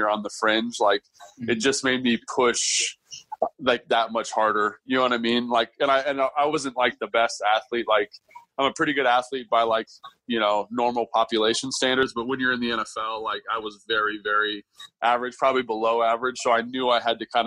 you're on the fringe, like it mm-hmm. just made me push like that much harder. You know what I mean? Like, and I and I wasn't like the best athlete. Like, I'm a pretty good athlete by like you know normal population standards, but when you're in the NFL, like I was very very average, probably below average. So I knew I had to kind